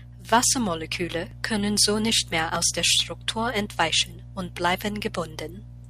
Wassermoleküle können so nicht mehr aus der Struktur entweichen und bleiben gebunden.